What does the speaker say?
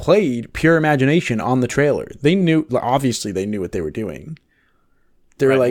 played pure imagination on the trailer. They knew, obviously, they knew what they were doing. They were right,